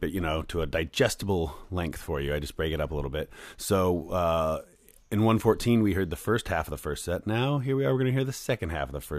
it, you know, to a digestible length for you, I just break it up a little bit. So uh, in 114, we heard the first half of the first set. Now here we are. We're going to hear the second half of the first